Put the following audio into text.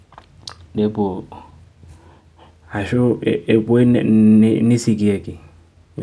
nepuo ashu epuoi nisikieki.